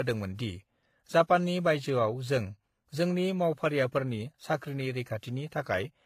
होदोंमोन दि """" जापाननि बायजोयाव, जों जोंनि मावफारियाफोरनि साख्रिनि रैखाथिनि थाखाय